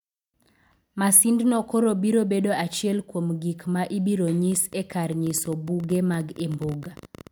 Masindno koro biro bedo achiel kuom gik ma ibiro nyis e kar nyiso buge mag Imbuga.